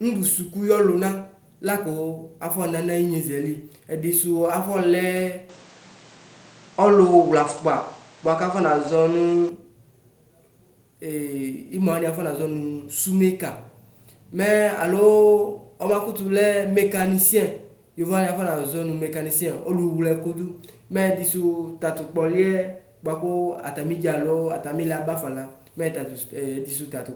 Nudu suku yɔluna laku afɔna nu ayinyezɛli ɛdisu afɔlɛ, ɔluwlɛ afukpa buaku afɔnazɔ nu ina alo wani afɔnazɔ nu sumeka, mɛ alo ɔbakulɛ mekanisiɛ yovo wani afɔ nazɔnu mekanisiɛ ɔluwle ɛkudu mɛdisu tatʋ kpɔlɩɛ buaku atamidza alo atamilɛ abafala mɛ tadisu mɛ ɛdisu tatʋ